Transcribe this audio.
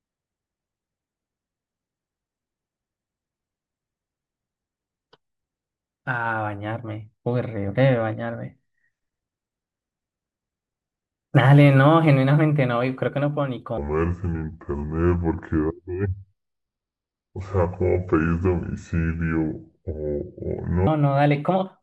A bañarme. Uy, re breve bañarme. Dale, no, genuinamente no, y creo que no puedo ni comer sin internet, porque dale. O sea, ¿cómo pedís domicilio? O, o no, no, dale, ¿cómo,